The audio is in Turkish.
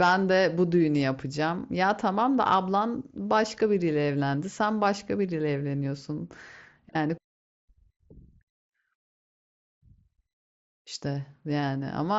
ben de bu düğünü yapacağım. Ya tamam da ablan başka biriyle evlendi. Sen başka biriyle evleniyorsun. Yani işte yani ama